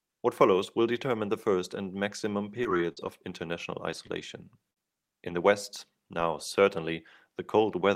What follows will determine the first and maximum periods of international isolation. In the West, now certainly, the cold weather